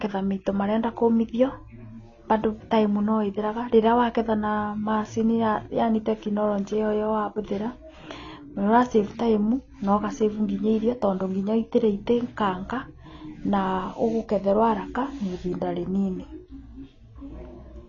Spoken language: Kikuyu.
maketha maitũ marenda kũmithio. Bado time no ĩthiraga rĩrĩa wagetha na macini yani tekinoronjĩ ĩyo ũrabũthĩra nĩ ũra save time na ũga save nginya irio tondũ nginya itiraitĩkanga na ũkũgetherwo haraka na ibinda rĩnini.